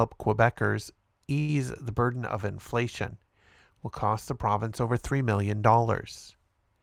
help Quebecers ease the burden of inflation will cost the province over $3 million.